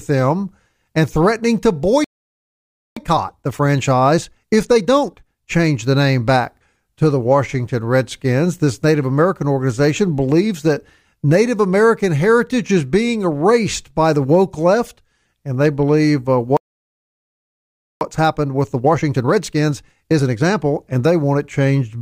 them and threatening to boycott the franchise if they don't change the name back to the Washington Redskins. This Native American organization believes that Native American heritage is being erased by the woke left, and they believe uh, what's happened with the Washington Redskins is an example, and they want it changed